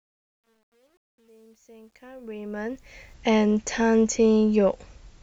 Kuik Swee Boon Lim Sen Keat Raymond and Tan Tee Yoke